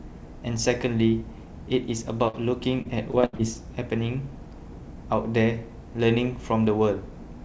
and secondly it is about looking at what is happening out there learning from the world